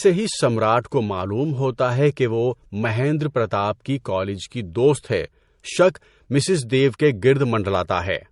ہی سمراٹ کو معلوم ہوتا ہے کہ وہ مہیندر پرتاپ کی کالج کی دوست ہے، شک مسز ڈیو کے گرد منڈلاتا ہے۔